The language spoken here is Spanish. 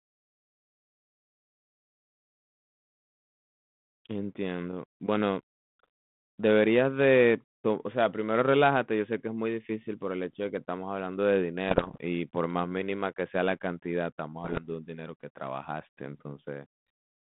Entiendo. Bueno, Deberías de, to- o sea, primero relájate, yo sé que es muy difícil por el hecho de que estamos hablando de dinero y por más mínima que sea la cantidad, estamos hablando de un dinero que trabajaste, entonces